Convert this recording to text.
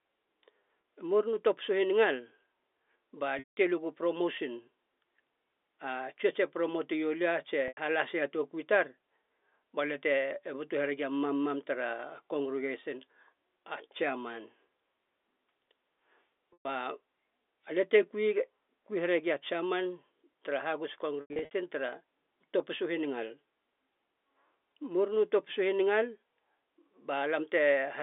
Muruna u topisa u hiningal balia te luegu u promosin, a tsiotse promote iolia tsi e halasei a toukui tar balia te e butu here gi a mammam tara kongrigasin a tsiaman balia lia te kui here gia a tsiaman tara hagus kongregasin tara topisa u hinngal. I murunu topisu hiningal balam te